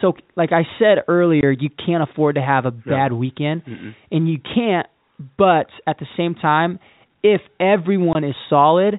okay like I said earlier you can't afford to have a bad yeah. weekend Mm-mm. and you can't but at the same time if everyone is solid